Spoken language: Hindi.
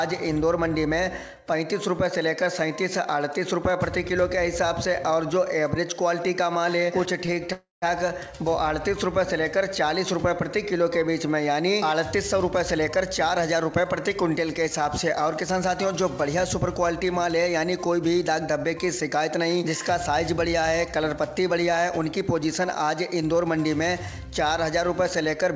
आज इंदौर मंडी में पैंतीस रुपए से लेकर सैंतीस अड़तीस रुपए प्रति किलो के हिसाब से और जो एवरेज क्वालिटी का माल है कुछ ठीक ठाक वो अड़तीस रुपए से लेकर चालीस रुपए प्रति किलो के बीच में यानी अड़तीस सौ रुपए से लेकर चार हजार रुपए प्रति क्विंटल के हिसाब से और किसान साथियों जो बढ़िया सुपर क्वालिटी माल है यानी कोई भी दाग धब्बे डब्बे की शिकायत नहीं जिसका साइज बढ़िया है कलर पत्ती बढ़िया है उनकी पोजीशन आज इंदौर मंडी में चार हज़ार रुपये से लेकर